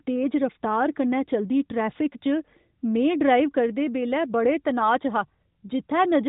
तेज रफ्तार कन्नै चलदी ट्रैफिक च में ड्राइव करदे बेल्लै बड़े तनाऽ च हा जित्थै नजर